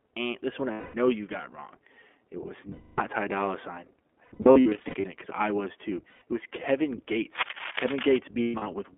And this one know you got wrong. It was not Ty Dolla Sign. I know you were thinking it because I was too. It was Kevin Gates. Kevin Gates beat him out with